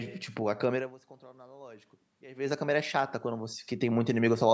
tipo, a câmera você controla no analógico. E às vezes a câmera é chata quando você que tem muito inimigo ao seu